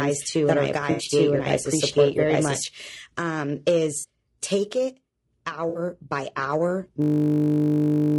that are guys too, and I appreciate your guys' support very much, um, is take it hour by hour,